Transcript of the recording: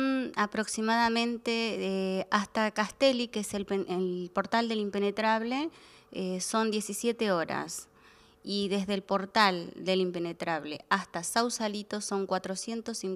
aproximadamente eh, hasta Castelli, que es el, portal del impenetrable, eh, son 17 horas. Y desde el portal del impenetrable hasta Sausalito son 450